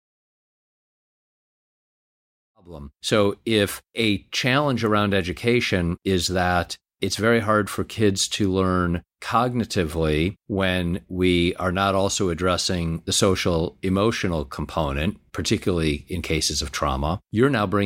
and nested in there is a tougher problem. So, if a challenge around education is that it's very hard for kids to learn cognitively when we are not also addressing the social emotional component, particularly in cases of trauma. You're now